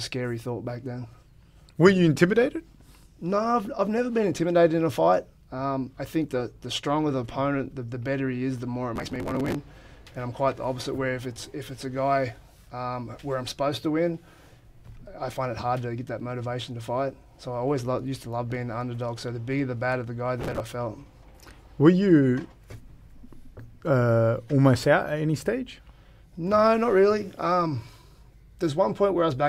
scary thought back then. Were you intimidated? No, I've, I've never been intimidated in a fight. Um, I think the, the stronger the opponent, the, the better he is, the more it makes me want to win. And I'm quite the opposite, where if it's, if it's a guy um, where I'm supposed to win, I find it hard to get that motivation to fight. So I always lo- used to love being the underdog. So the bigger the badder, the guy, the better I felt. Were you uh, almost out at any stage? No, not really. Um, there's one point where I was backing